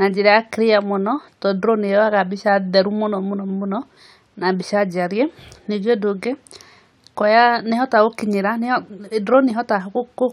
na njĩra ya clear mũno tondũ drone nĩ yoyaga mbica theru mũno mũno mũno na mbica njarie. Ningĩ ũndũ ũngĩ, kũoya, nĩ ĩhotaga gũkinyĩra, nĩ drone nĩ ĩhotaga